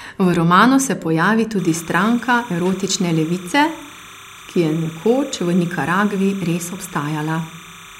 V romanu se pojavi tudi Stranka erotične levice, ki je nekoč v Nikaragvi res obstajala.